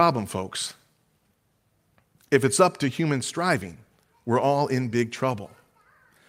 problem, folks. If it's up to human striving, we're all in big trouble.